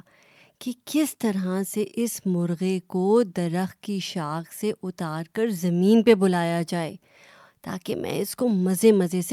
کہ کس طرح سے اس مرغے کو درخت کی شاخ سے اتار کر زمین پہ بلایا جائے تاکہ میں اس کو مزے مزے